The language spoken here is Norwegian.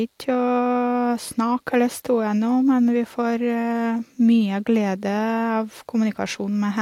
itj å snakke eller stå ennå, men vi får mye glede av kommunikasjonen med